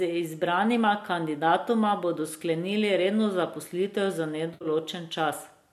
Z izbranima kandidatoma bodo sklenili redno zaposlitev za nedoločen čas.